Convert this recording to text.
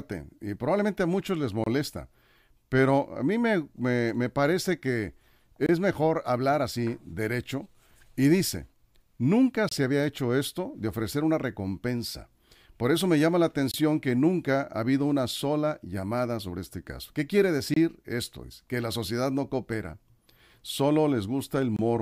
y probablemente a muchos les molesta, pero a mí me, parece que es mejor hablar así, derecho, y dice, nunca se había hecho esto de ofrecer una recompensa. Por eso me llama la atención que nunca ha habido una sola llamada sobre este caso. ¿Qué quiere decir esto? Es que la sociedad no coopera, solo les gusta el morbo